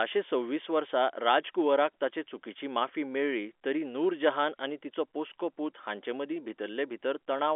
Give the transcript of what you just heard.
सव्वीस वर्सा राजकुंवराक ताचे चुकींची माफी मेळ्ळी तरी नूरजहान आनी तिचो पोस्को पूत हांचे मदीं भितरले भितर तणाव